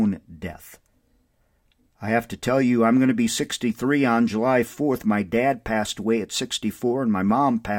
own death. I have to tell you, I'm going to be 63 on July 4th. My dad passed away at 64, and my mom passed